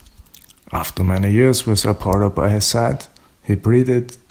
After many years, with Apollo by his side, he pleaded